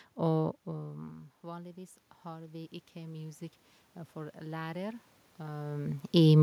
og Og vanligvis har vi ikke musikk for lærer i